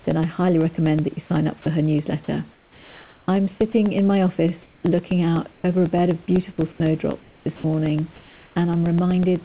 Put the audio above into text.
then I highly recommend that you sign up for her newsletter. I'm sitting in my office looking out over a bed of beautiful snowdrops this morning, and I'm reminded